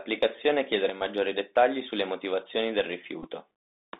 l'applicazione e chiedere maggiori dettagli sulle motivazioni del rifiuto.